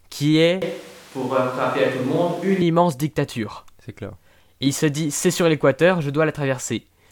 Qui est, pour rappeler à tout le monde, une immense dictature. C'est clair. il se dit, c'est sur l'équateur, je dois la traverser